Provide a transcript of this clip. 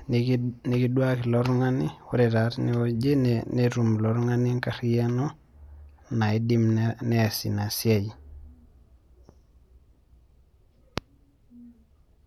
nikiduaki ilo tung'ani, ore taa tinewoji netum ilo tung'ani enkarriyiano naidim nees inasiai.